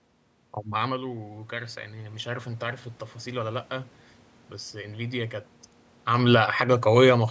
هم عملوا كارثة يعني مش عارف انت عارف التفاصيل ولا لأ بس انفيديا كانت عاملة حاجة قوية